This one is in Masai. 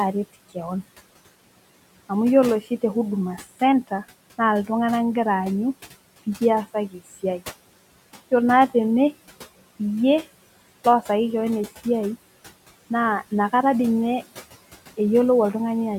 aret kewon amu yiolo oshi tehuduma centre naa iltunganak ingira aanyu pekiasaki esiai , yiolo naa tene iyie loosaki kewon esiai naa inakata dii ninye eyiolou oltungani